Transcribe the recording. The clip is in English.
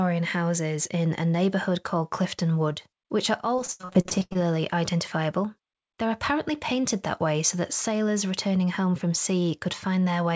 houses in a neighbourhood called Clifton Wood, which are also particularly identifiable. They're apparently painted that way so that sailors returning home from sea could find their way